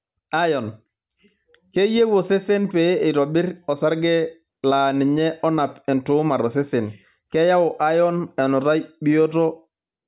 Ayon:Keyieu osesen pee eitobirr osarge laa ninye onap entuuma tosesen. Keyau ayon enutai bioto